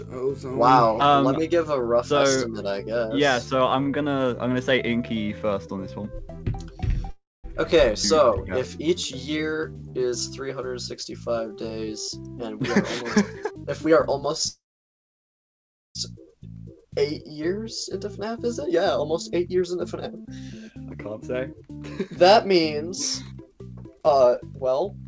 Uh, Wow. Um, Let me give a rough so, estimate, I guess. Yeah. So I'm gonna I'm gonna say Inky first on this one. Okay, so yeah. if each year is 365 days, and we are almost, if we are almost eight years into FNAF, is it? Yeah, almost eight years into FNAF. I can't say. that means uh, well,